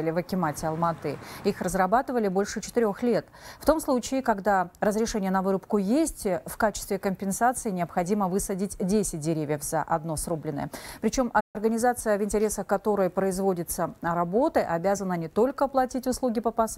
в Акимате Алматы. Их разрабатывали больше четырех лет. В том случае, когда разрешение на вырубку есть, в качестве компенсации необходимо высадить 10 деревьев за одно срубленное. Причем организация, в интересах которой производится работы, обязана обязана не только оплатить услуги по посадке,